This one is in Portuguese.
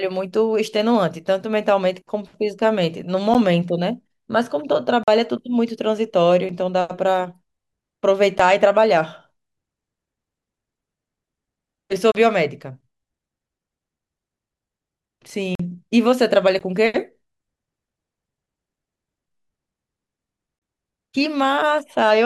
muito extenuante, tanto mentalmente como fisicamente, no momento, né? Mas como todo trabalho é tudo muito transitório, então dá para aproveitar e trabalhar. Eu sou biomédica. Sim. E você trabalha com o quê? Que massa! Eu